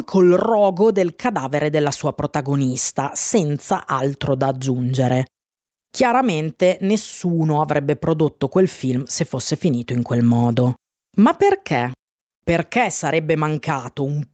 col rogo del cadavere della sua protagonista, senza altro da aggiungere. Chiaramente nessuno avrebbe prodotto quel film se fosse finito in quel modo. Ma perché? Perché sarebbe mancato un